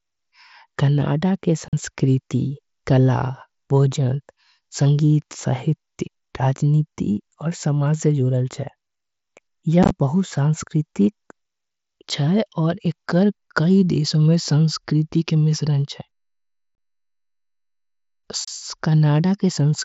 संस्कृति कला भजन संगीत सहित राजनीति और समाज से जुड़ा हे। यह बहुत सांस्कृतिक और एक कर कई देशों में संस्कृति के मिश्रण। हे कनाडा के